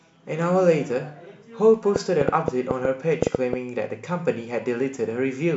an hour later Ho posted an update on her page claiming that the company had deleted her review